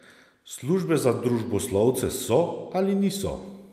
Službe za družboslovce so ali niso?